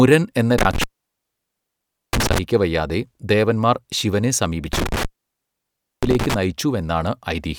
മുരൻ' എന്ന സഹിക്കവയ്യാതെ ദേവന്മാർ ശിവനെ സമീപിച്ചു, നയിച്ചുവെന്നാണ് ഐതിഹ്യം.